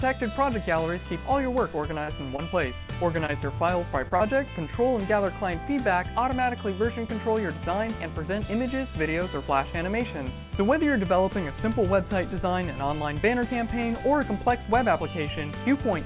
project galleries keep all your work organized in one place. Organize your files by project, control and gather client feedback, automatically version control your designs, and present images, videos, or flash animations. So whether you're developing a simple website design, an online banner campaign, or a complex web application, Viewpoint